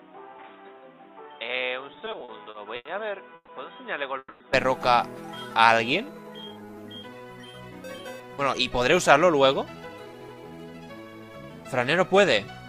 Eh, un segundo, voy a ver. ¿Puedo enseñarle golpe roca a alguien? Bueno, y podré usarlo luego. Franero puede.